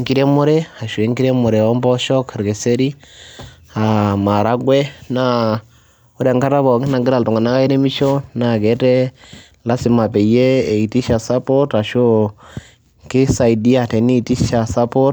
enkiremore ashu enkiremore o mbooshok orkeseri aa maharagwe, naa ore enkata pookin angira iltung'anak airemisho naake etee lazima peyie eitisha support ashu kisaidia teniitisha support